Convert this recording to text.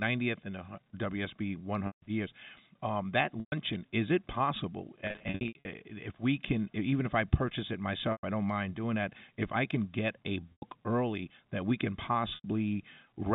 90th and the WSB 100th years. Um, that luncheon is it possible at any eh, if we can even if I purchase it myself I don't mind doing that if I can get a book early that we can possibly